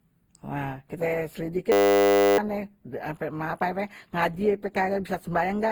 kite selidikin kelakuannye, ampe ngaji ape kagak bisa sembahnyang